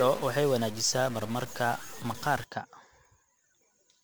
waxay wanaajisaa mar marka maqaarka.